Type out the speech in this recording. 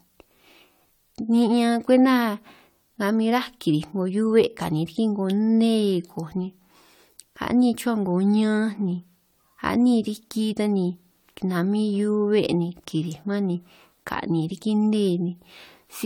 ni'ñan kwenta ka min ráj kirij 'ngo hiu'be' ka'nin riki 'ngo nne kooj ni ka'nin chuhua 'ngo ñanj ni, a'nin riki ta ni namin hiu'be' ni kirij man ni ka'nin riki nne ni,